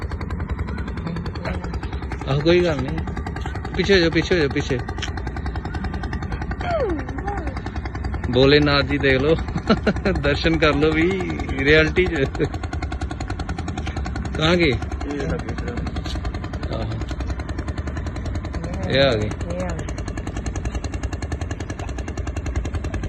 कोई काम नहीं पीछे हो जाओ पीछे हो जाओ पीछे नाथ जी देख लो दर्शन कर लो भी रियलिटी कहाँ गए ये आ गई